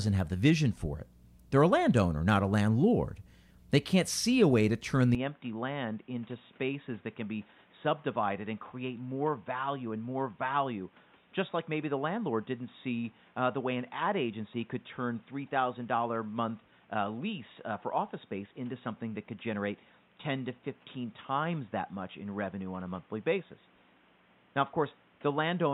doesn't have the vision for it. They're a landowner, not a landlord. They can't see a way to turn the empty land into spaces that can be subdivided and create more value and more value. Just like maybe the landlord didn't see uh, the way an ad agency could turn $3,000 a month uh, lease uh, for office space into something that could generate 10 to 15 times that much in revenue on a monthly basis. Now, of course, the landowner